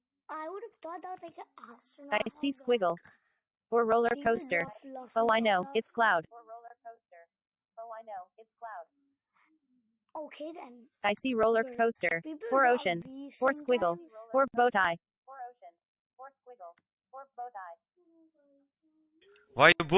I would have thought that was like an astronaut. I see squiggle. Or roller coaster. Oh, I know. It's cloud. Or roller coaster. Oh, I know. It's cloud. Okay then. I see roller coaster, or ocean, or squiggle, or bow tie, both mm-hmm. eyes. Why you